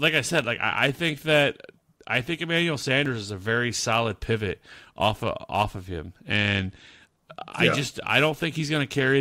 like I said, like I, I think that I think Emmanuel Sanders is a very solid pivot off of, off of him, and I yeah. just I don't think he's going to carry